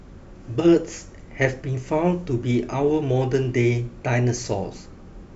birds have been found to be our modernday dinosaurs